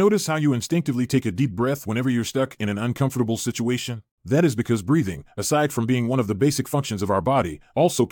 notice how you instinctively take a deep breath whenever you're stuck in an uncomfortable situation? That is because breathing, aside from being one of the basic functions of our body, also